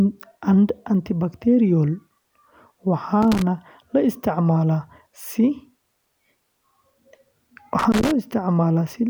antibacterial, waxaana la isticmaalaa si